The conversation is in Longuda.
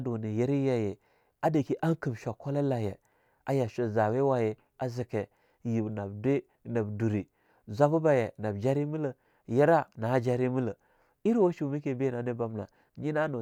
naduna yerah yaye, a dake an kim shwakula laye a yashu zawiya waye a zeke yib nab dwe nab dure, zwabah bayi nab jare milah, yerah na jare milah iriwa shumaki be nane bamnah nyi nanu